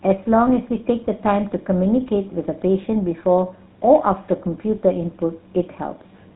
as long as we take the time to communicate with a patient before or after computer input it helps